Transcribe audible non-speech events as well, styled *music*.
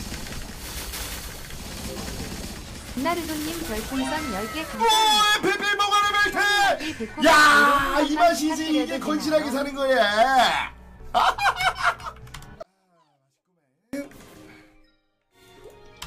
나르도님 별풍선 10개 감사합니다. 비비버거 레벨트! 네, 야, 이 맛이지 이게 건실하게 사는 거야. *laughs*